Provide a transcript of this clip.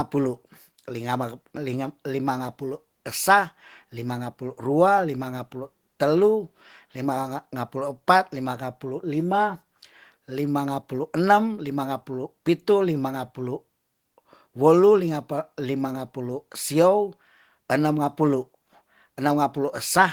ngapulu, linga ma- lima nga- lima ngapulu esa, lima ngapulu rua, lima ngapulu telu, lima ngapulu epat, lima ngapulu lima, lima ngapulu enam, lima ngapulu pitu, lima ngapulu wolu, lima ngapulu siou, enam ngapulu. enam ngapulu esa,